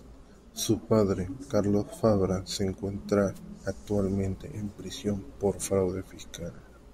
Su padre, Carlos Fabra, se encuentra actualmente en prisión por fraude fiscal.